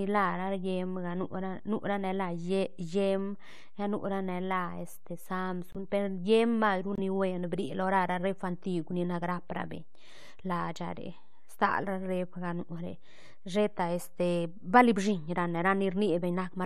lára yemga nura- nurane lá ye- yem lla nu rane lá este samsung per yem mas ru ni buen bri lo ra ra reef antigu ni nac rapra beñ lasha re stal ra reefga nu re sheta este bali bshin rane ra ni rnibeñ nac mark